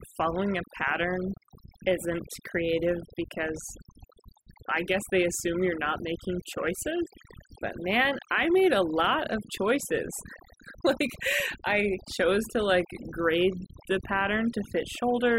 following a pattern isn't creative because I guess they assume you're not making choices. But man, I made a lot of choices. like I chose to like grade the pattern to fit shoulders.